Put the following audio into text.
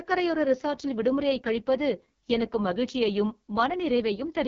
கடற்கரையோர ரிசார்ட்டில் விடுமுறையைக் கழிப்பது எனக்கு மகிழ்ச்சியையும் மனநிறைவையும்